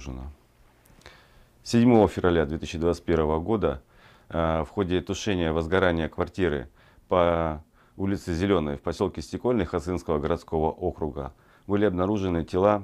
7 февраля 2021 года э, в ходе тушения возгорания квартиры по улице Зеленой в поселке Стекольный Хасынского городского округа были обнаружены тела